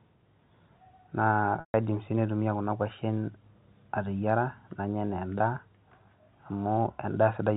naa kaidim si naitumia kuna kwashen ateyiara, nanya enaa endaa, amu endaa sidai